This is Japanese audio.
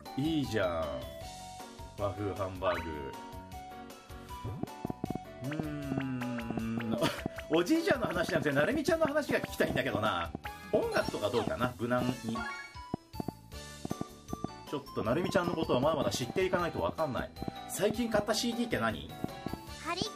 いいじゃん和風ハンバーグうーん おじいちゃんの話じゃなくてなるみちゃんの話が聞きたいんだけどな音楽とかどうかな無難にちょっとなるみちゃんのことはまだまだ知っていかないと分かんない最近買った CD って何ハリケ